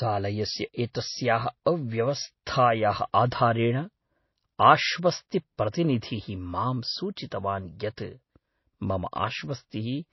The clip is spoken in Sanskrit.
चिकित्सालयस्य एतस्याः अव्यवस्थायाः आधारेण आश्वस्तिप्रतिनिधिः मां सूचितवान् यत् मम आश्वस्तिः